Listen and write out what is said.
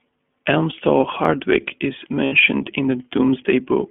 Elmstone-Hardwicke is mentioned in the Domesday Book,